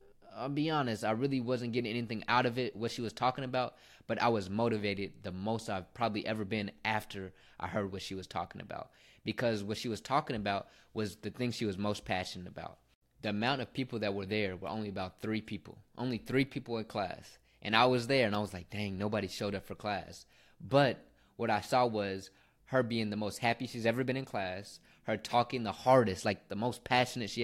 I'll be honest, I really wasn't getting anything out of it, what she was talking about, but I was motivated the most I've probably ever been after I heard what she was talking about. Because what she was talking about was the thing she was most passionate about. The amount of people that were there were only about three people, only three people in class. And I was there and I was like, dang, nobody showed up for class. But what I saw was her being the most happy she's ever been in class, her talking the hardest, like the most passionate she